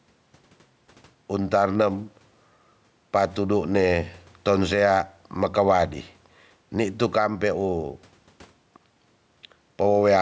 untarnem patudune tonsea maka wadi nitu kampe u powowe